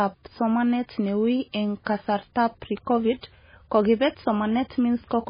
somanet neui eng kasartaab pre-COVID, kokibet somanet mean score